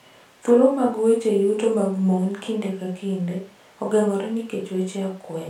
Thuolo mag weche yuto mag mon kinde ka kinde ogeng�ore nikech akwede,